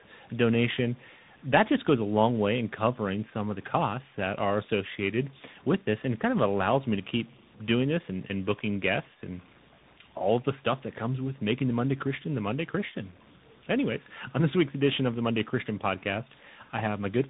donation. That just goes a long way in covering some of the costs that are associated with this and kind of allows me to keep doing this and, and booking guests and all of the stuff that comes with making the Monday Christian the Monday Christian. Anyways, on this week's edition of the Monday Christian podcast, I have my good